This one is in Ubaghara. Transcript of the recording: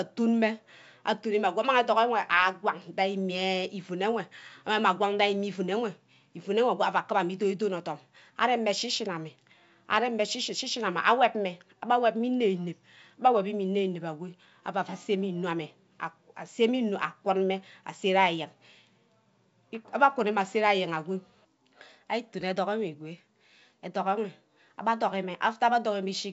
atun meh, atuni meh ago amang edunck ewe agwong je imia iuun eww ago aua kuboma ido-dorni odum, areme eshi shina ameh, areme shi-shi shi-shina ameh, abba aweb meh, abbe aweh meh inep-inep agwe, aua semeh inu ameh, asemeh inu aku-meh asa rai eyen, abba asun-meh aseh ke eyen agwe, ari ton educk we igo, edunck enve after abbe a dugi meh ishi